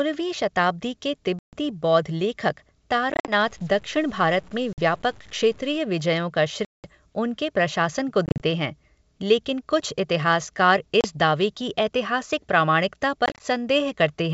सोलहवीं शताब्दी के तिब्बती बौद्ध लेखक तारानाथ दक्षिण भारत में व्यापक क्षेत्रीय विजयों का श्रेय उनके प्रशासन को देते हैं, लेकिन कुछ इतिहासकार इस दावे की ऐतिहासिक प्रामाणिकता पर संदेह करते